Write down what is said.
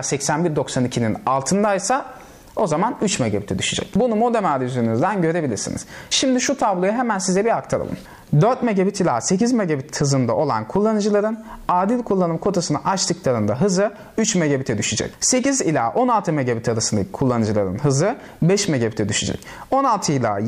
81.92'nin altındaysa o zaman 3 megabit'e düşecek. Bunu modem adresinizden görebilirsiniz. Şimdi şu tabloyu hemen size bir aktaralım. 4 megabit ila 8 megabit hızında olan kullanıcıların adil kullanım kotasını açtıklarında hızı 3 megabit'e düşecek. 8 ila 16 megabit arasındaki kullanıcıların hızı 5 megabit'e düşecek. 16 ila